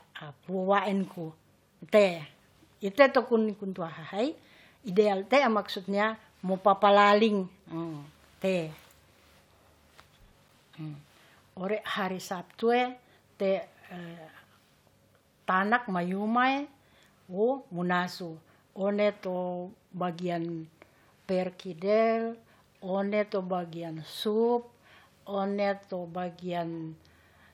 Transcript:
puwaenku, te kite to kun kuntua hahai, ideal te maksudnya mo papaling te. Ore hari sabtu e tanak mayumae wo munasu one to bagian perkidel, one to bagian sup, one to bagian